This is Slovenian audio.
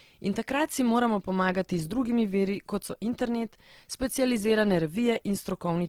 In takrat si moramo pomagati z drugimi viri, kot so internet, specializirane revije in strokovni